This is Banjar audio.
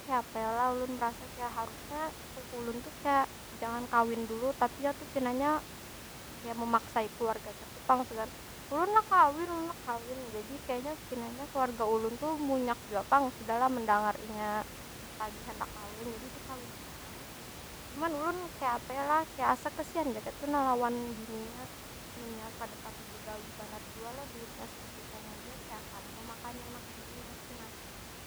kayapa yo lah? Kaya ulun rasa kaya harusnya, sepupu ulun tu kaya jangan kawin dulu. tapi nya tu pinanya kaya memaksai keluarga kaytu pang ulun handak kawin, ulun handak kawin. Jadi kayanya, pinanya keluarga ulun tu munyak jua pang sudah lah mendangar inya betagih handak kawin. Jadi dikawinakan ai. Cuman ulun kaya apa yo lah? Kaya asa kesian ja kaytu nah lawan bininya. Inya kada tapi begawi banar jua lo, duit nya sedikitannya ja. Kayapa handak memakani anak bini kaytu nah.